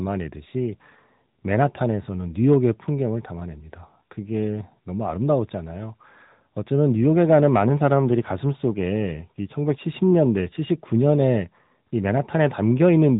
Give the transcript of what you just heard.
담아내듯이 맨하탄에서는 뉴욕의 풍경을 담아냅니다. 그게 너무 아름다웠잖아요. 어쩌면 뉴욕에 가는 많은 사람들이 가슴 속에 이 1970년대, 79년에 이 맨하탄에 담겨 있는